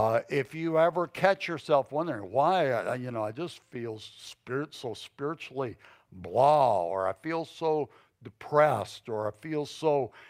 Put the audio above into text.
Uh, if you ever catch yourself wondering why, I, you know, I just feel spirit so spiritually blah, or I feel so depressed, or I feel so